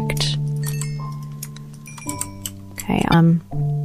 Okay, um,